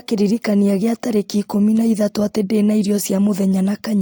kĩririkania gĩa tarĩki ikũmi na ithatũ atĩ ndĩna irio cia mũthenya na kanyi